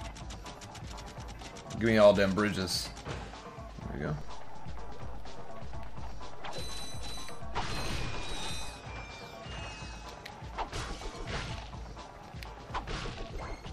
Give me all them bridges. There we go.